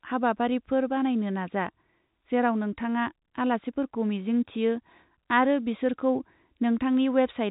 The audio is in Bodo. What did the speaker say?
हाबाफारिफोर बानायनो नाजा, जेराव नोंथाङा आलासिफोरखौ मिजिं थियो आरो बिसोरखौ नोथांनि वेबसाइटआव